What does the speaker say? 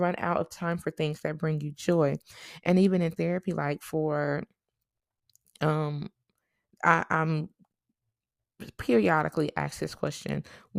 run out of time for things that bring you joy. And even in therapy, like for um I, I'm periodically ask this question